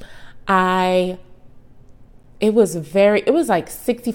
I it was very it was like 65